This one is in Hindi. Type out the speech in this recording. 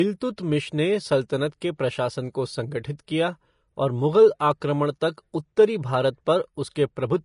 इल्तुतमिश ने सल्तनत के प्रशासन को संगठित किया, और मुग़ल आक्रमण तक उत्तरी भारत पर उसके प्रभुत्व